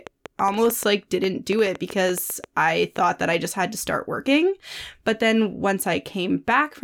almost like didn't do it because I thought that I just had to start working. But then once I came back